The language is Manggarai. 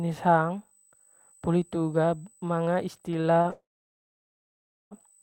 jenis hang poli hitu ga manga istila